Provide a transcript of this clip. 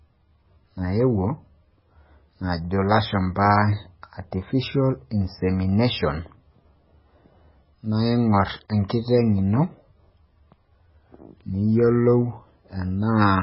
nayewuo, najo lashumpa, artificial inseminations naa ing'or enkiteng ino niyiolou tenaa